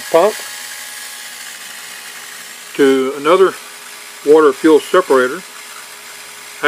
pump to another water fuel separator